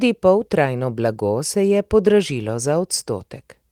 poltrajno blago se je podražilo za odstotek.